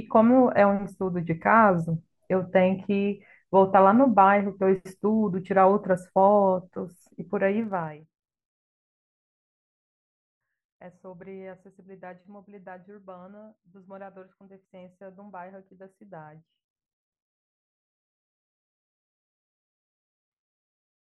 como é um estudo de caso, eu tenho que voltar lá no bairro que eu estudo, tirar outras fotos e por aí vai. É sobre acessibilidade e mobilidade urbana dos moradores com deficiência de um bairro aqui da cidade.